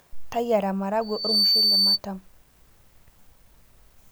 Teyeara marangwe olmushele matam